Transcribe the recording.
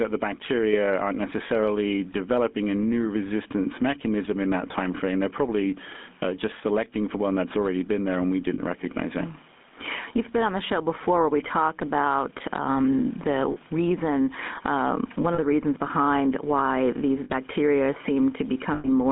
that the bacteria aren't necessarily developing a new resistance mechanism in that time frame. They're probably uh, just selecting for one that's already been there, and we didn't recognize it. You've been on the show before where we talk about um, the reason, um, one of the reasons behind why these bacteria seem to be becoming more